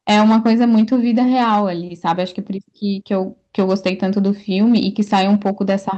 é uma coisa muito vida real ali, sabe? Acho que é por isso que, que eu, que eu gostei tanto do filme e que sai um pouco dessa